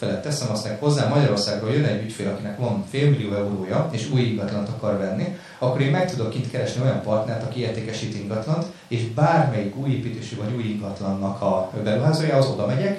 ügyfelet, teszem azt nek hozzá Magyarországról jön egy ügyfél, akinek van félmillió eurója, és új ingatlant akar venni, akkor én meg tudok kint keresni olyan partnert, aki értékesít ingatlant, és bármelyik új építésű vagy új ingatlannak a beruházójához oda megyek,